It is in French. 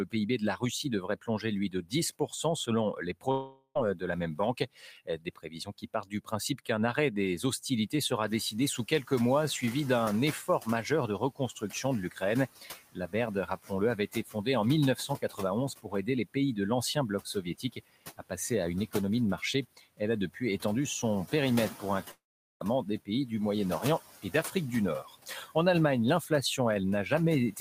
le PIB de la Russie devrait plonger, lui, de 10% selon les projections euh, de la même banque. Euh, des prévisions qui partent du principe qu'un arrêt des hostilités sera décidé sous quelques mois, suivi d'un effort majeur de reconstruction de l'Ukraine. La BERD, rappelons-le, avait été fondée en 1991 pour aider les pays de l'ancien bloc soviétique à passer à une économie de marché. Elle a depuis étendu son périmètre pour inclure notamment des pays du Moyen-Orient orient et d'Afrique du Nord. En Allemagne, l'inflation, elle, n'a jamais été